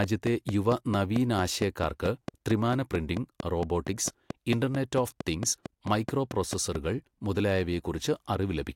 രാജ്യത്തെ യുവ നവീനാശയക്കാർക്ക് ത്രിമാന printing, robotics, internet of things, micro പ്രോസസ്സറുകൾ മുതലായവയെക്കുറിച്ച് അറിവ് ലഭിക്കും.